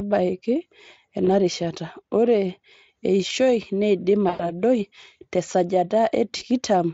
tenebaiki enarishata (ore eishioi neidim atadoi tesajata etikitam